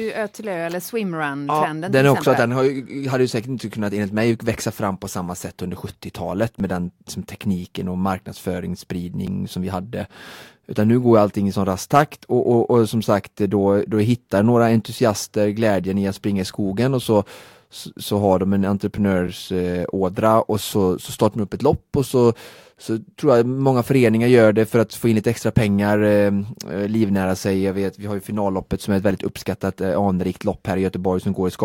ju Ö eller swimrun-trenden ja, den också att Den har hade ju säkert inte kunnat, enligt mig, växa fram på samma sätt under 70-talet med den liksom, tekniken och marknadsföringsspridning som vi hade. Utan nu går allting i sån rask takt och, och, och, som sagt då, då hittar några entusiaster glädjen i att springa i skogen och så så, har de en entreprenörsådra eh, och så, så startar de upp ett lopp och så, så tror jag många föreningar gör det för att få in lite extra pengar, eh, eh livnära sig. Jag vet, vi har ju finalloppet som är ett väldigt uppskattat eh, anrikt lopp här i Göteborg som går i